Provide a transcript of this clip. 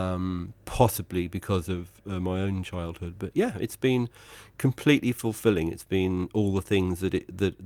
Um, possibly because of uh, my own childhood. But yeah, it's been completely fulfilling. It's been all the things that it, that,